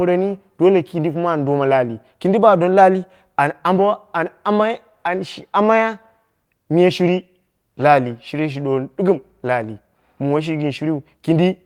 mureni dole kindi kuma an doma la'ali kindi ba don la'ali, an ame miya shiri la'ali, shiri shi duwoni diggim la'ali. Mu mi woshi gin shial kindi